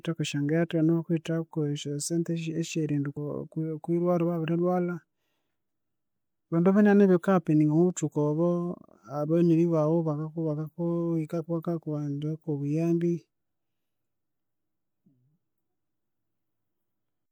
kwesyangetha, abana bakakwiyithagha kwesyasente esye esyeriyenda okwe okwirwaru wabirilhwalha, bindu binene ebika happening omobuthuku obo abanyweni bawu bakakwihikako bakakurondaya kobuyambi